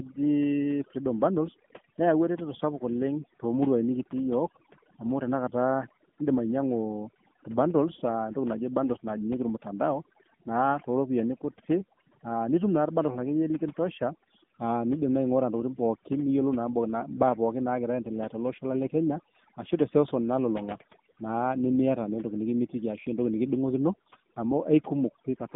naji freedom bundles neyawua eretoto sapuk oleng' too muruai nekitii iyiok amu tenakata iindim ainyang'u irbundles aa entoki naji bundles aa najing'ieki ormutandao naa too ropiani kutik aa nitum naake irbundles akeyie lekintosha aa niindim nai aing'ura intokitin pookin niyiolou naa mbaa pookin naagira aendelea tolosho lang' le kenya ashu te seuseu nalulung'a naa nemiyata naa entoki nekimitiki ashu entoki nekidung'okino amu aikumok pii